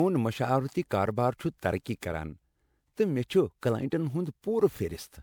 مشاورتی کارٕبار چھ ترقی کران، تہٕ مےٚ چھ کلاینٹن ہُند پُورٕ فہرست۔